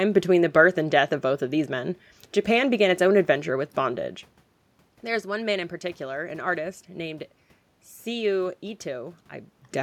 between the birth and death of both of these men, Japan began its own adventure with bondage. There is one man in particular, an artist named Seiu Ito. I'm